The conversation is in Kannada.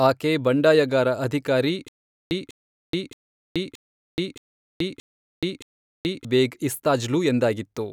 ಆಕೆ ಬಂಡಾಯಗಾರ ಅಧಿಕಾರಿ ಬೇಗ್ ಇಸ್ತಾಜ್ಲು ಎಂದಾಗಿತ್ತು.